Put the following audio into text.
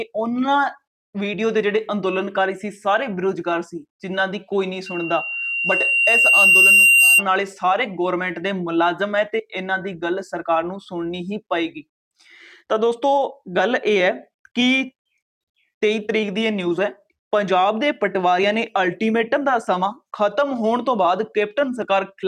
ਉਹਨਾਂ ਵੀਡੀਓ ਦੇ ਜਿਹੜੇ ਅੰਦੋਲਨਕਾਰੀ ਸੀ ਸਾਰੇ ਬੇਰੋਜ਼ਗਾਰ ਸੀ ਜਿਨ੍ਹਾਂ ਦੀ ਕੋਈ ਨਹੀਂ ਸੁਣਦਾ ਬਟ ਇਸ ਅੰਦੋਲਨ ਨੂੰ ਕਾਰਨ ਵਾਲੇ ਸਾਰੇ ਗਵਰਨਮੈਂਟ ਦੇ ਮੁਲਾਜ਼ਮ ਹੈ ਤੇ ਇਹਨਾਂ ਦੀ ਗੱਲ ਸਰਕਾਰ ਨੂੰ ਸੁਣਨੀ ਹੀ ਪਏਗੀ ਤਾਂ ਦੋਸਤੋ ਗੱਲ ਇਹ ਹੈ ਕਿ 23 ਤਰੀਕ ਦੀ ਇਹ ਨਿਊਜ਼ ਹੈ ਪੰਜਾਬ ਦੇ ਪਟਵਾਰੀਆਂ ਨੇ ਅਲਟੀਮੇਟਮ ਦਾ ਸਮਾਂ ਖਤਮ ਹੋਣ ਤੋਂ ਬਾਅਦ ਕੈਪਟਨ ਸਰਕਾਰ